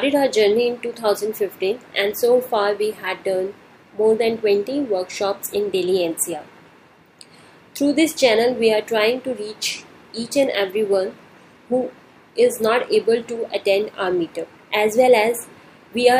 our journey in 2015 and so far we had done more than 20 workshops in Delhi NCR. Through this channel we are trying to reach each and everyone who is not able to attend our meetup as well as we are